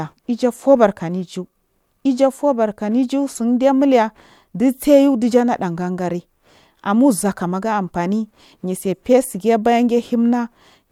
yafubarka am iyi yafubarka ani yi tsin kenule di tsiyu diijune ɗagangar animu zhukaga amfani nitsefesigiys beyih kelub na